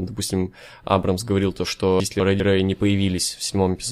допустим, Абрамс говорил то, что родители Рэй не появились в седьмом эпизоде,